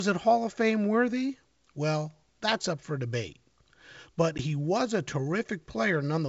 it Hall of Fame worthy? Well, that's up for debate but he was a terrific player